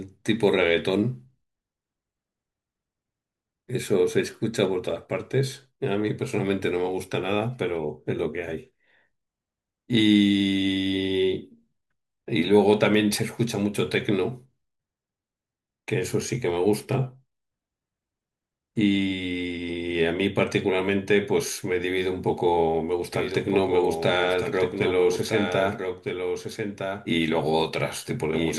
tipo reggaetón. Eso se escucha por todas partes. A mí personalmente no me gusta nada, pero es lo que hay. Y, y luego también se escucha mucho tecno, que eso sí que me gusta. Y a mí particularmente, pues me divido un poco, me gusta el techno, me gusta el rock de los 60 y luego otros tipos de